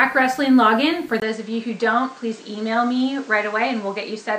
track wrestling login. For those of you who don't, please email me right away and we'll get you set